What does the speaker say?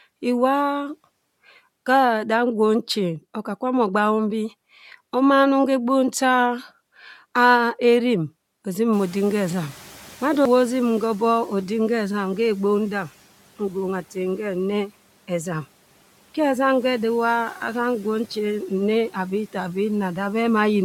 iwaa ha daa ngwong chen okakwam ogbaghum bii, omanim ha egbong cherim ossimum odim khezam. mada iwa osimim khobok odim khezam, ghe egbong nda, ngwongha achen hẹ nne ezam hẹ diwa hamm ngwong chen nne aba itta aba inna dabeh ma ayin